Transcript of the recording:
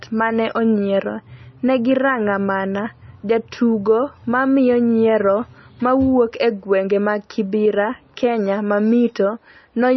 mane onyiero, ne girang'a mana!' Jatugo ma miyo nyiero mawuok e gwenge mag Kibera Kenya 'Mamito' no